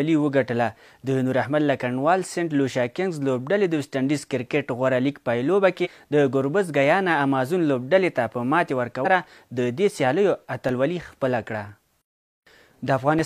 وګټله د نور احمد لکنوال سنت لوشیا کینګز لوبډلې د ویسټ انډیز کرکټ غوره لیګ په لوبه کې د ګوربز ګیانا امازون لوبډلې ته په ماتې ورکولو سره د دې سیالیو اتلولي خپله کړه د افغانستان